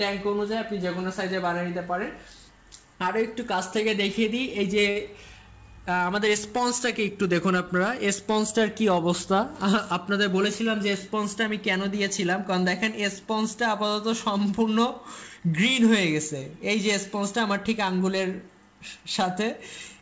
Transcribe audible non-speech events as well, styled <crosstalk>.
tank অনুযায়ী আপনি যে কোনো সাইজে বানিয়ে নিতে পারেন আরও একটু কাছ থেকে দেখিয়ে দিই এই যে আমাদের স্পঞ্জটাকে একটু দেখুন আপনারা স্পন্সটার কি অবস্থা <laughs> আপনাদের বলেছিলাম যে স্পঞ্জটা আমি কেন দিয়েছিলাম কারণ দেখেন স্পঞ্জটা আপাতত সম্পূর্ণ গ্রিন হয়ে গেছে এই যে স্পঞ্জটা আমার ঠিক আঙ্গুলের সাথে